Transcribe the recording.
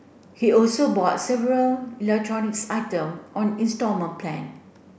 he also bought several electronics item on installment plan